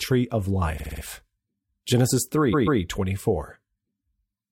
tree of life. Genesis 3:24.